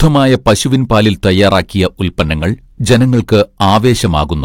ശുദ്ധമായ പശുവിൻ പാലിൽ തയ്യാറാക്കിയ ഉൽപന്നങ്ങൾ ജനങ്ങൾക്ക് ആവേശമാകുന്നു